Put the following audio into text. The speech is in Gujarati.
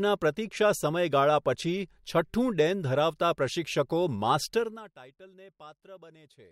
પ્રતીક્ષા સમયગાળા પછી, છઠ્ઠું ડેન ધરાવતા પ્રશિક્ષકો માસ્ટરના ટાઇટલને પાત્ર બને છે.